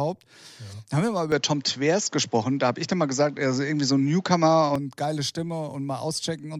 überhaupt, ja. haben wir mal über Tom Twers gesprochen. Da habe ich dann mal gesagt, er also irgendwie so ein Newcomer und geile Stimme und mal auschecken und